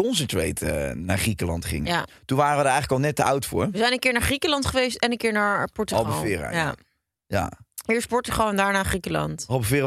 Concentrate eh, naar Griekenland gingen? Ja. Toen waren we er eigenlijk al net te oud voor. We zijn een keer naar Griekenland geweest en een keer naar Portugal. Albevera. Ja. ja. Eerst Portugal en daarna Griekenland. Albevera